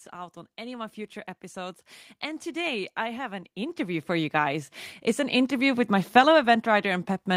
out on any of my future episodes. And today I have an interview for you guys. It's an interview with my fellow event rider and PEP